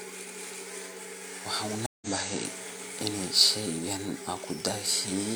Waxa unecbahay iney sheyga ad kudashe